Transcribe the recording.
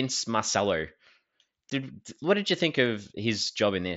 Vince Marcello. Did what did you think of his job in this,